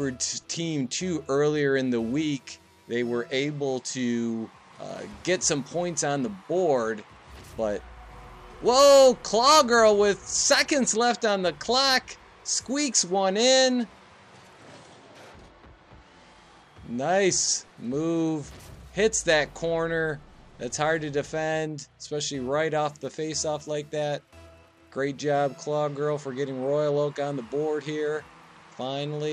Rockford's Team 2 earlier in the week, they were able to uh, get some points on the board, but Whoa, Claw Girl with seconds left on the clock. Squeaks one in. Nice move. Hits that corner. That's hard to defend, especially right off the face-off like that. Great job, Claw Girl, for getting Royal Oak on the board here. Finally.